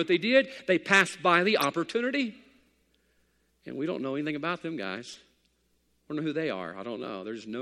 what they did? They passed by the opportunity. And we don't know anything about them guys. I don't know who they are. I don't know. There's no